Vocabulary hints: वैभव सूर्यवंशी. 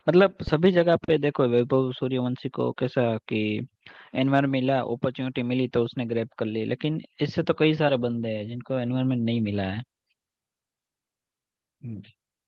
मतलब सभी जगह पे देखो वैभव सूर्यवंशी को कैसा कि एनवायरमेंट मिला अपॉर्चुनिटी मिली तो उसने ग्रैब कर ली लेकिन इससे तो कई सारे बंदे हैं जिनको एनवायरमेंट नहीं मिला है हम्म,